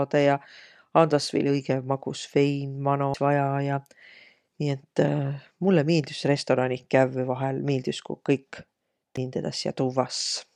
ja, andas viil õigõ makus vein mano, vaja ja. Nii et mullõ miildüs resoraanih kävvüq vahel, miildüs, ku kõik teenindedäs ja tuvvas.